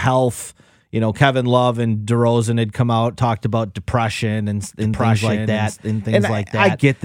health. You know, Kevin Love and DeRozan had come out, talked about depression and and things like that. And I, I get